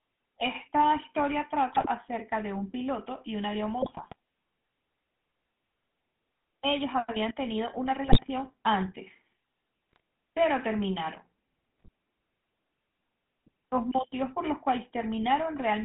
esta historia trata acerca de un piloto y una aeromoza. Ellos habían tenido una relación antes, pero terminaron. Los motivos por los cuales terminaron, realmente